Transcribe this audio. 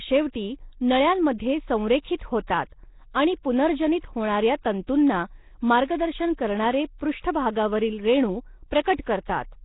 शेवटी नळ्यांमध्ये संरेखित होतात आणि पुनर्जनित होण्याऱ्या तंतूंना मार्गदर्शन करणारे पृष्ठभागावरील रेणू प्रकट करतात.